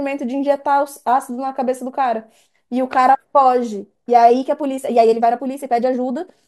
de injetar os ácido na cabeça do cara. E o cara foge. E é aí que a polícia, e aí ele vai na polícia e pede ajuda.